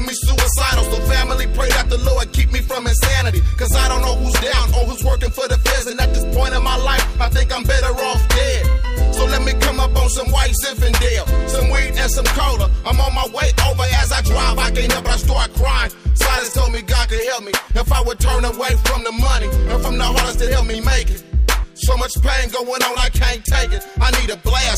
if I would turn away from the money and from the hardest that help me make it. So much pain going on, I can't take it. I need a blast.